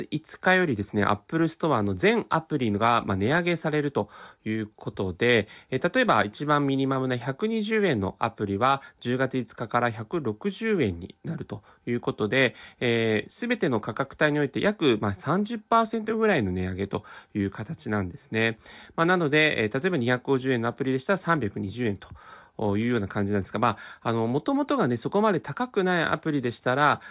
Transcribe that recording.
5日よりですね、Apple Store の全アプリが、まあ、値上げされるということで、えー、例えば一番ミニマムな120円のアプリは10月5日から160円になるということで、す、えー、べ、ての価格帯において約、まあ、30%ぐらいの値上げという形なんですね。まあ、なので、えー、例えば250円のアプリでしたら320円と。いうような感じなんですが、まあ、あの、もともとがね、そこまで高くないアプリでしたら、